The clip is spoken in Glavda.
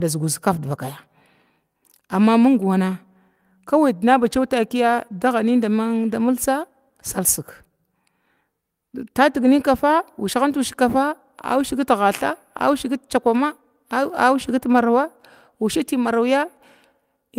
zigu zig kaf divakaya, amma ming wana kawi nabatakiya daganin damaltsa fok salsig tatignin kafa ushigant ushiga ushigat gatha ushagat chakwama ashigit marawa marawya